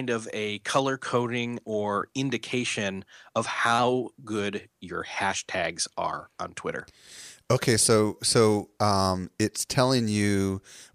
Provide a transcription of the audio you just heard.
of a color coding or indication of how good your hashtags are on Twitter. Okay, so so um, it's telling you